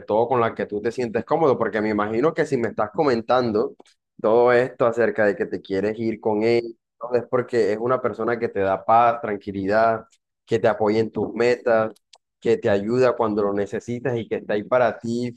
todo con la que tú te sientes cómodo, porque me imagino que si me estás comentando todo esto acerca de que te quieres ir con ella, es porque es una persona que te da paz, tranquilidad, que te apoya en tus metas, que te ayuda cuando lo necesitas y que está ahí para ti